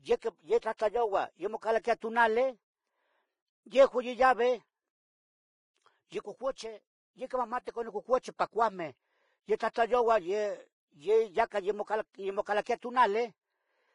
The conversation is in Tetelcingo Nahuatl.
ye, ye tlahtlayoua, ye mocalaquia tunale Yehuan ya yaveh, ye cohcucheh, ye quimahmateh cunin cuhcucheh pa cuahmeh, ye tlahtlayoua ye, yeh yaca yimo- yimocalaquia. tunale